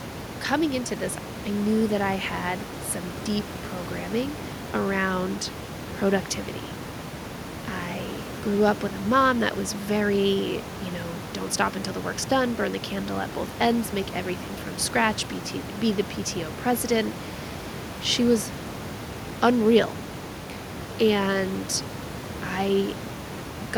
coming into this, I knew that I had some deep programming around productivity. I grew up with a mom that was very, you know, don't stop until the work's done, burn the candle at both ends, make everything from scratch, be, t- be the PTO president. She was unreal. And I